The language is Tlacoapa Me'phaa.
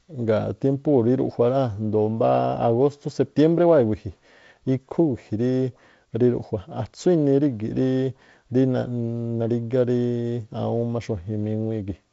ngaa̱ tiémpúu̱ rí ruꞌjua rá a̱jndo̱o mbáá agóstó septiembré wáa̱ iwi̱ji̱ ikhú i̱wi̱ji̱ ríí, rí ruꞌjua, atsú enii rígi̱ ríí rí na- narígá ríí awúún má xuajin míŋuíí gii̱.